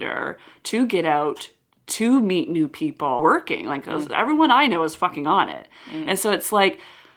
Tinder to get out to meet new people working like mm. everyone i know is fucking on it mm. and so it's like